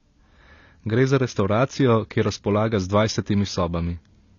Gre za restavracijo, ki razpolaga z dvajsetimi sobami.